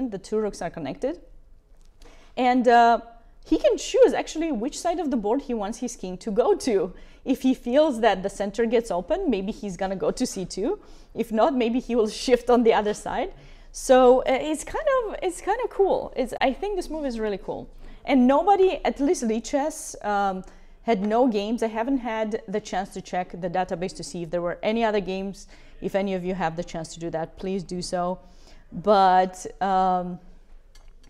The two rooks are connected. And uh, he can choose actually which side of the board he wants his king to go to. If he feels that the center gets open, maybe he's going to go to c2. If not, maybe he will shift on the other side. So uh, it's kind of it's kind of cool. It's I think this move is really cool. And nobody, at least Lichess, um, had no games. I haven't had the chance to check the database to see if there were any other games if any of you have the chance to do that, please do so. But um,